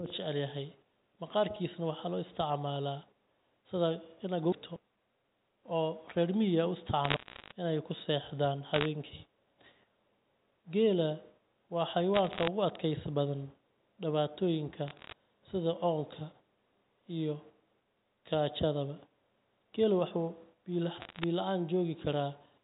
loo jecelyahay, Maqaarkiisana waxaa loo isticmaala sida ina gorto oo re miyiga aa isticmaalaan inaay ku sexdaan hawenki. Geela waa xayawaanka ugu adkeesi badan dibaatoyinka sida oonka iyo gaajadaba. Geela wuxuu biya laan joogi karaa